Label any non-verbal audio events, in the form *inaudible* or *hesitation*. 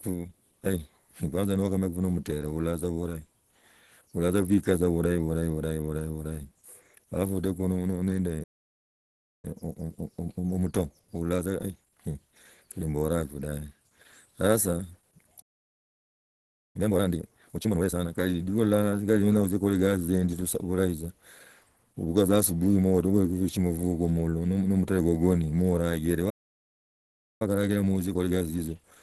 kwanza wakameyaku no mstari okula tza bulah oula tsa khukaza bulahi bulahi bulahi bulahi halafu adekeku nende omuto johula tsa kali mbotaku dabe sasa nembolaa ndi ochima no o *hesitation* sana kali lidiku ilala otzie okolie tzigazi tzindu bulahi tza obuka tza asubuhi modekoko buchima bubwa no motere guguso ne norogiti wakaragila wakaragilla ne natsia okole gazi tzitzio